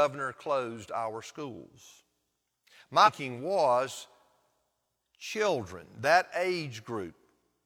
governor closed our schools. My thinking was children, that age group,